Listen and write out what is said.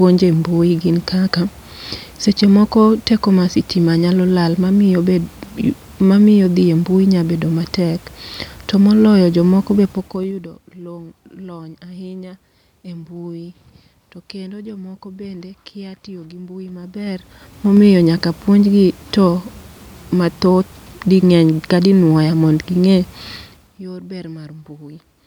puonje mbui gin kaka: seche moko teko mar sitima nyalo lal ma miyo dhi e mbui nya bedo matek. To moloyo jomoko be pokoyudo long' lony ahinya e mbui. To kendo jomoko bende kia tiyo gi mbui maber, momiyo nyaka puonjgi to mathoth ding'eny ka dinuoya mondo ging'e yor ber mar mbui.